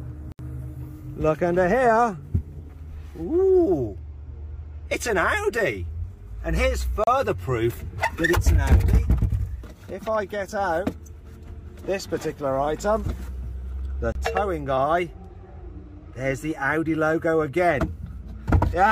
look under here, ooh, it's an Audi. And here's further proof that it's an Audi. If I get out this particular item, the towing guy, there's the Audi logo again. Yeah,